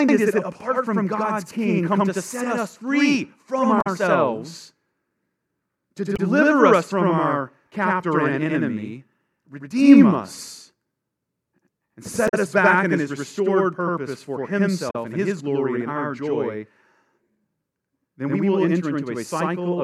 is that apart from God's King come to set us free from ourselves, to deliver us from our captor and enemy, redeem us, and set us back in his restored purpose for himself and his glory and our joy, then we will enter into a cycle